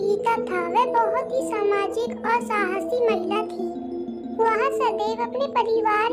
गीता था वह बहुत ही सामाजिक और साहसी महिला थी वह सदैव अपने परिवार